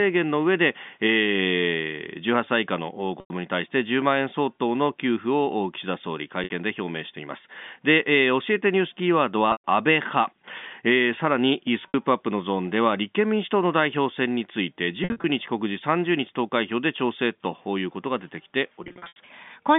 限の上で、えー、18歳以下の子供に対して10万円相当の給付を岸田総理会見で表明していますで、えー、教えてニュースキーワードは安倍派、えー、さらにスクープアップのゾーンでは立憲民主党の代表選について19日告示30日投開票で調整ということが出てきております今